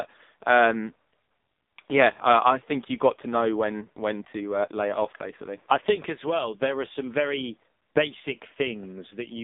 um, yeah, I think you got to know when when to uh, lay it off. Basically, I think as well there are some very basic things that you